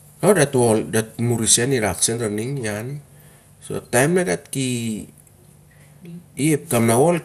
Io dat wol, dat mari sen i rak sen lar ning. Ep taim na dt ki, i ep kamnawol